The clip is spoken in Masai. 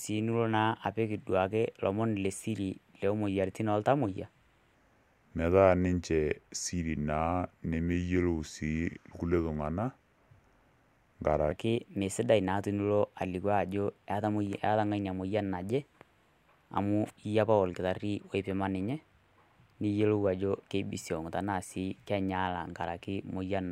naa nilo apik siake ilomon le siri o moyiaritin oo ltamoyia, metaa ninche naa siri nemeyiolo sii kulie tung'ana, ankara sii e mee esidai naa tinilo alikio ajo eata ng'ania emoyian naje, amu iyie opa olkitari oipimo ninye, niyolou ajo keibisiong' tanaa sii kenyaaya enkaraki emoyian